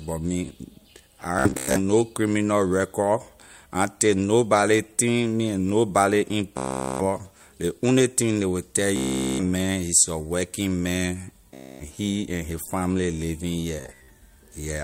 abor me I get no criminal record I na take nobody thing me and nobody in palava ley only thing ley will tell man he’s a working man he and his family living here yeah